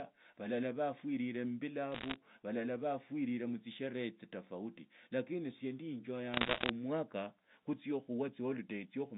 balala bafwiriye msbilabu balala bafwire mutsisherehe itsi tofauti lakini esie ndiinzoyanga omwaka kutsia khususa isiholiday